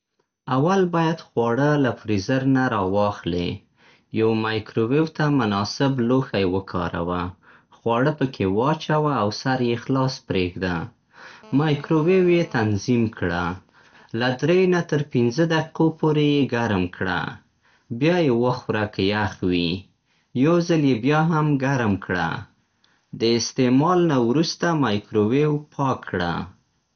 اول باید خواړه له فریزر نه راواخلې. یو مایکروویو ته مناسب لوښی وکاروه. خواړه پکې واچوه او سر يې خلاص پرېږده. مایکروویو يې تنظیم کړه. له درې نه تر پنځه دقیقو پورې یې ګرم کړه. بیا یې وخوره که یخ وي، یو ځل يې بیا هم ګرم کړه. د استعمال نه وروسته مایکروویو پاک کړه.